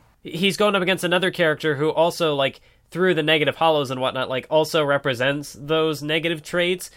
he's going up against another character who also like through the negative hollows and whatnot like also represents those negative traits,